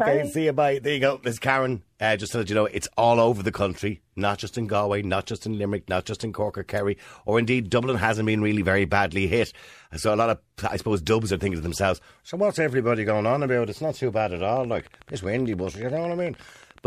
Okay, bye. see you. Bye. There you go. There's Karen. Uh, just to let you know, it's all over the country, not just in Galway, not just in Limerick, not just in Cork or Kerry, or indeed Dublin hasn't been really very badly hit. So a lot of, I suppose, dubs are thinking to themselves, so what's everybody going on about? It's not too bad at all. Like, it's windy, but you know what I mean?